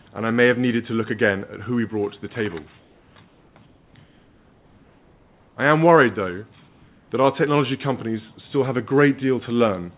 and I may have needed to look again at who we brought to the table. I am worried, though, that our technology companies still have a great deal to learn